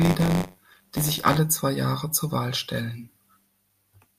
Mitgliedern, die sich alle zwei Jahre zur Wahl stellen.